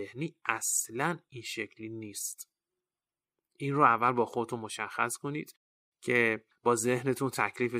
ذهنی اصلا این شکلی نیست این رو اول با خودتون مشخص کنید که با ذهنتون تکلیفتون